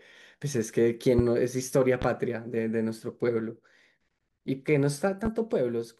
pues es que quien no, es historia patria de, de nuestro pueblo y que no está tanto pueblo, es